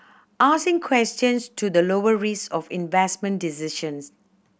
asking questions to the lower risk of investment decisions